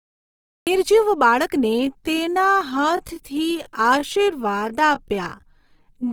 નિર્જીવ બાળકને તેના હાથથી આશીર્વાદ આપ્યા,